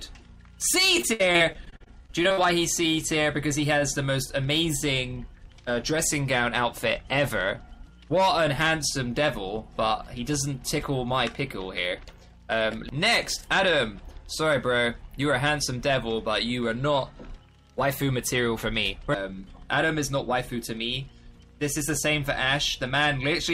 C tier. Do you know why he's C tier? Because he has the most amazing uh, dressing gown outfit ever. What an handsome devil, but he doesn't tickle my pickle here. Um, next, Adam. Sorry, bro. You're a handsome devil, but you are not waifu material for me. Um, Adam is not waifu to me. This is the same for Ash. The man literally